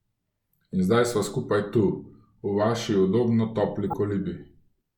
In zdaj sva skupaj tu, v vaši udobno topli kolibi.